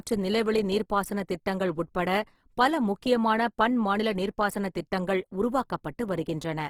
ஆற்று நிலவெளி நீர்ப்பாசனத் திட்டங்கள் உட்பட பல முக்கியமான பன்மாநில நீர்ப்பாசனத் திட்டங்கள் உருவாக்கப்பட்டு வருகின்றன.